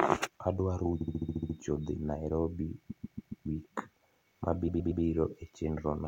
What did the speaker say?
adwa rucho dhi Nairobi wik mabiro e chenrona